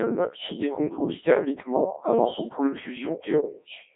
se décompose thermiquement avant son point de fusion théorique.